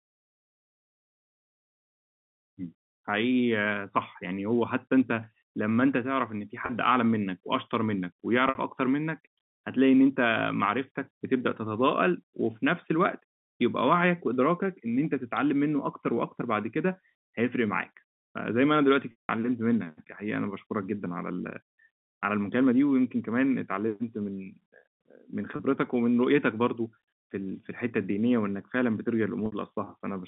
حقيقي آه، صح يعني هو حتى انت لما انت تعرف ان في حد اعلى منك واشطر منك ويعرف اكتر منك هتلاقي ان انت معرفتك بتبدأ تتضاءل وفي نفس الوقت يبقى وعيك وادراكك ان انت تتعلم منه اكتر واكتر بعد كده هيفرق معاك فزي ما انا دلوقتي كده اتعلمت منك حقيقة انا بشكرك جدا على ال- على المكالمة دي ويمكن كمان اتعلمت من من خبرتك ومن رؤيتك برضو في ال- في الحتة الدينية وانك فعلا بترجع الامور لاصلها فانا